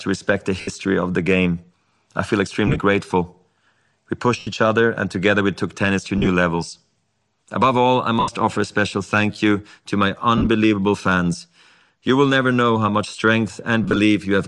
to respect the history of the game. I feel extremely grateful. We pushed each other, and together we took tennis to new levels. Above all, I must offer a special thank you to my unbelievable fans. You will never know how much strength and belief you have